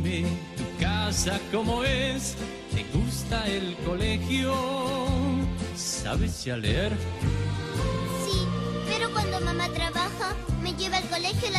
tu casa cómo es, te gusta el colegio, sabes ya leer. Sí, pero cuando mamá trabaja, me lleva al colegio la